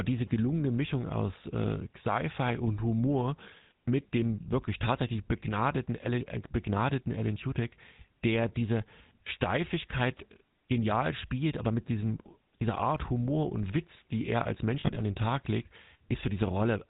diese gelungene Mischung aus äh, Sci-Fi und Humor mit dem wirklich tatsächlich begnadeten Alan, äh, begnadeten Alan Tudyk, der diese Steifigkeit genial spielt, aber mit diesem, dieser Art Humor und Witz, die er als Mensch halt an den Tag legt, ist für diese Rolle